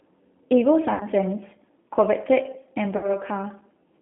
Ego Sunsense Convatec and Berocca